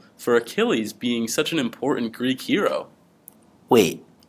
for Achilles being such an important Greek hero. Wait,